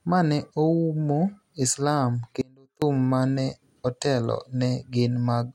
ma ne oumo Islam thum ma ne otelo ne gin mag